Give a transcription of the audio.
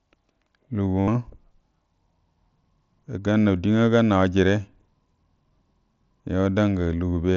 lugu’a gannaw diengə gan’nawa jire yuo dan gə lugu be